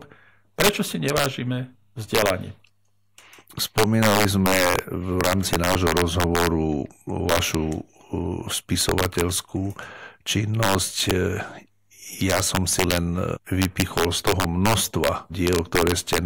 prečo si nevážime vzdelanie. Spomínali sme v rámci nášho rozhovoru vašu e, spisovateľskú činnosť. E, ja som si len e, vypichol z toho množstva diel, ktoré ste